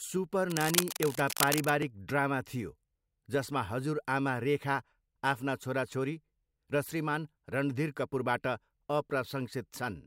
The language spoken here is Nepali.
सुपर नानी एउटा पारिवारिक ड्रामा थियो, जसमा हजुरआमा रेखा आफ्ना छोराछोरी र श्रीमान् रणधीर कपुरबाट अप्रशंसित छन्।